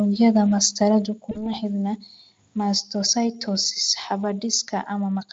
unugyada mastaradu kuma xidhna mastocytosis habdhiska ama